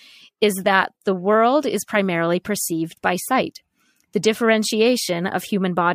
is that the world is primarily perceived by sight. The differentiation of human bodies